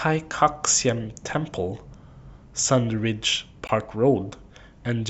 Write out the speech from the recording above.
Tai Kak Seah Temple Sundridge Park Road and